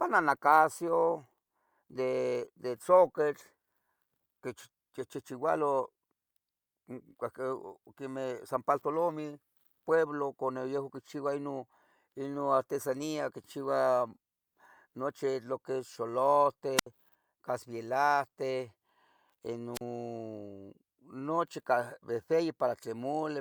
pa nahnacasio, de,. de zoquitl qui, quichihchioualo, que, quimeh San Paltolomeh. pueblo con ne yehua quichiuah, inun, inun artesania quichiouah. nochi lo que es xolohten, casvielahte inun, nochi cah vehvei. para tlen muli,